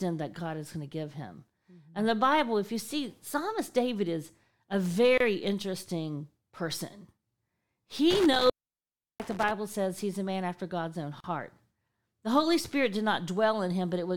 that God is going to give him. Mm-hmm. And the Bible, if you see, Psalmist David is a very interesting person. He Bible says he's a man after God's own heart. The Holy Spirit did not dwell in him, but it would